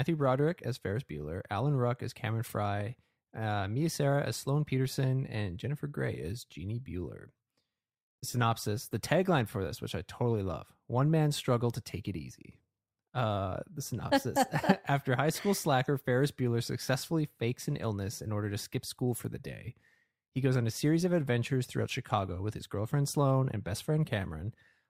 Matthew Broderick as Ferris Bueller, Alan Ruck as Cameron Fry, uh, Mia Sara as Sloane Peterson, and Jennifer Grey as Jeannie Bueller. The synopsis, the tagline for this, which I totally love one man's struggle to take it easy. Uh, the synopsis. After high school slacker Ferris Bueller successfully fakes an illness in order to skip school for the day, he goes on a series of adventures throughout Chicago with his girlfriend Sloane and best friend Cameron,